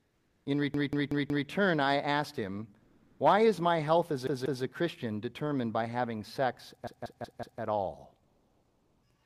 In return, I asked him, Why is my health as a Christian determined by having sex at all?